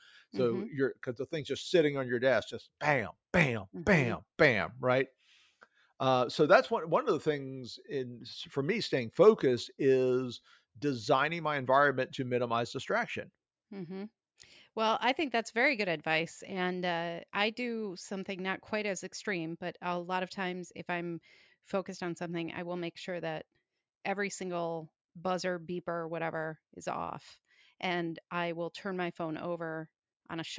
So mm-hmm. you're because the thing's just sitting on your desk, just bam, bam, mm-hmm. bam, bam, right? Uh, so that's one one of the things in for me staying focused is designing my environment to minimize distraction. Mm-hmm. Well, I think that's very good advice, and uh, I do something not quite as extreme, but a lot of times if I'm focused on something, I will make sure that every single buzzer, beeper, whatever is off, and I will turn my phone over on a